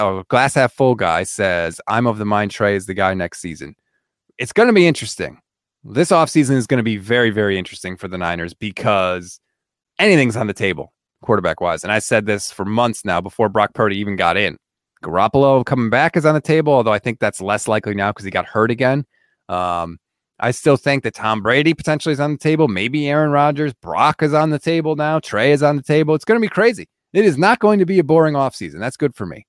oh, Glass Half Full guy says, I'm of the mind Trey is the guy next season. It's going to be interesting this offseason is going to be very, very interesting for the Niners because anything's on the table quarterback wise. And I said this for months now before Brock Purdy even got in. Garoppolo coming back is on the table, although I think that's less likely now because he got hurt again. Um, I still think that Tom Brady potentially is on the table. Maybe Aaron Rodgers, Brock is on the table now. Trey is on the table. It's going to be crazy. It is not going to be a boring offseason. That's good for me.